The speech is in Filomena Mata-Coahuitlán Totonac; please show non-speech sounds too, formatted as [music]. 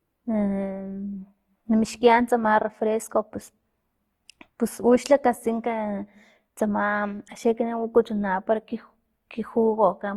[hesitation] namixkiyan tsama refresco pus- pus uxlakaskinka tsama chi ekinan wakutuna para ki- ki jugo kan